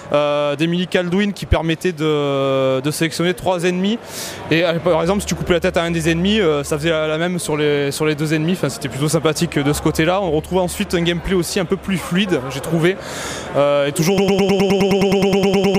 Euh, des mini Caldwin qui permettaient de, sélectionner trois ennemis. Et euh, par exemple, si tu coupais la tête à un des ennemis, euh, ça faisait la même sur les, sur les deux ennemis. Enfin, c'était plutôt sympathique de ce côté-là. On retrouve ensuite un gameplay aussi un peu plus fluide, j'ai trouvé, et toujours dire